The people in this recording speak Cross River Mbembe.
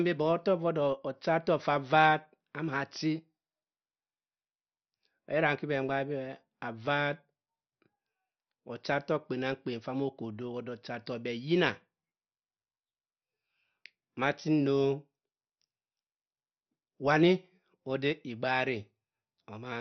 bi bong ottohk vo ode ochatohk ffa avar ama achi, but ira nki bhe mgbaaka bi well avarr ochaatohk kpenankpen ffa amo oko odoha ode ochatohk-e but yina machi nnong wani ode igbarr onama